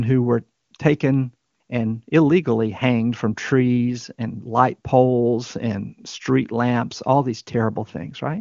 who were taken and illegally hanged from trees and light poles and street lamps, all these terrible things, right?